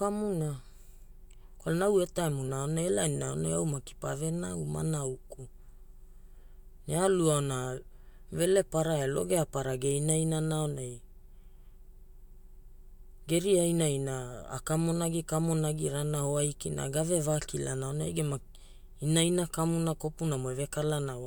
kamukamuna. Kwalana au e taimuna aonai, e laanina aonai au maki pa ve nau, ma nauku. Ga alu aona velepara e logeapara ge inainana aonai, geria inaina a kamonagi kamonagirana o aikina ga ve vakilana aonai ai gema inaina kamuna kopunamo eve kalana